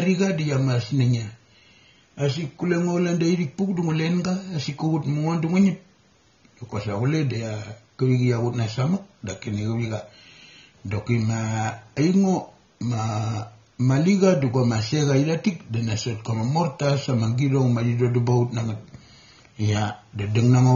kianancha di chia musngunggia asik kule ngo cha lan daithik puk do ngo lenga asik ka chut ma ngo da ngu ngip. Dokase kule da chia kivichi kia chutna samuk daki ni chivicha doki ma aingo ma malicha do guama sekchu aithano da nasot ka ma morta sa ma githongma thi thodum ba ut nangeth ia da dung na ngo